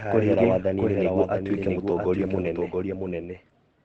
eharĩirie kwehera wathani-inĩ nĩguo atuĩke mũtongoria mũnene.